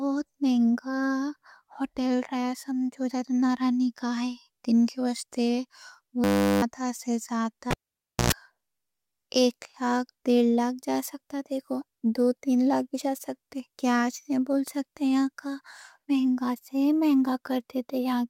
بہت مہنگا ہوٹل رہا، سمجھو۔ نارانی کا ایک دن کے واسطے وہ زیادہ سے زیادہ ایک لاکھ، ڈیڑھ لاکھ جا سکتا، دیکھو۔ دو تین لاکھ بھی جا سکتے، بولے تو۔ یہاں